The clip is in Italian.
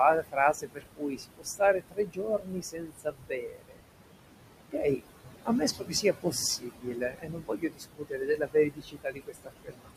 fa- frase per cui si può stare tre giorni senza bere. Ok, ammesso che sia possibile, e non voglio discutere della veridicità di questa